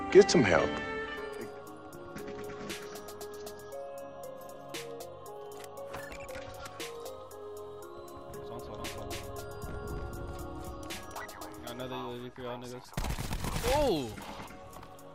Get some help. Another UAV for y'all niggas. Oh!